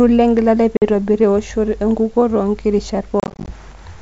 lengelare pee eitobirr eoshoto enkukuo too nkirrishat pookin